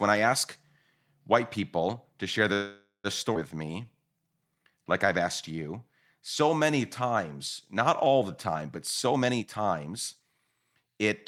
when I ask white people to share their story with me, like I've asked you so many times, not all the time, but so many times, it